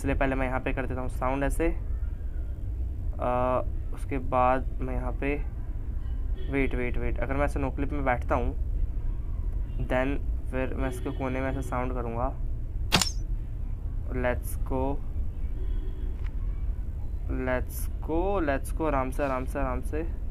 इसलिए पहले मैं यहाँ पे कर देता हूँ साउंड ऐसे आ, उसके बाद मैं यहाँ पे वेट वेट वेट अगर मैं ऐसे नो क्लिप में बैठता हूँ देन फिर मैं इसके कोने में ऐसा साउंड करूँगा लेट्स को लेट्स को लेट्स को आराम से आराम से आराम से